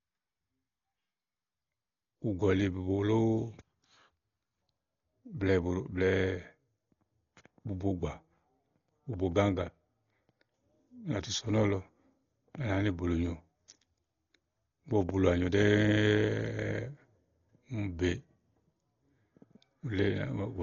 ùgɔ̀libùbo lóó, blɛ̀ɛ ɛbuɖò blɛ̀ɛ bubogbà, bubogáŋga, úni à nà tú so nɔ̀lɔ, úni à nàá nì bùulùnyo. Ígbɔ ɔwɔ bulùnyo ɖɛ́ŋúúú úni be wuléè à nàá bɔà